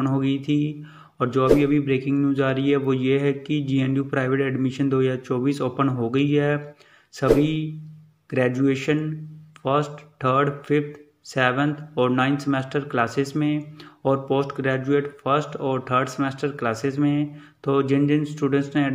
हो गई थी और जो अभी अभी ब्रेकिंग न्यूज़ आ रही है वो ये है कि जीएनडीयू प्राइवेट एडमिशन दो ओपन हो गई है सभी graduation first third fifth seventh और नाइन्थ सेमेस्टर क्लासेस में और पोस्ट ग्रेजुएट फर्स्ट और थर्ड सेमेस्टर क्लासेस में हैं तो जिन जिन स्टूडेंट्स ने